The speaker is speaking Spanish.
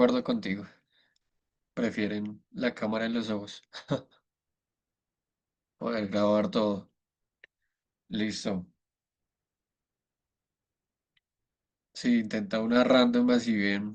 acuerdo contigo. Prefieren la cámara en los ojos. Poder grabar todo. Listo. Sí, intenta una random así bien